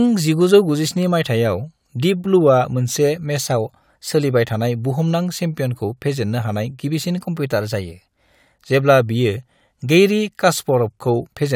इं 1997 माइथायाव, डीप ब्लूआ मोनसे मेचआव सोलिबाय थानाय बुहुमनां चेम्पियनखौ फेजेननो हानाय गिबिसिन कम्पिउटार जायो, जेब्ला बेयो गैरी कास्परभखौ